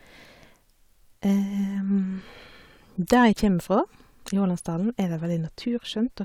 Der jeg kjeme fra, i Hålandsdalen, er det veldig naturskjønt og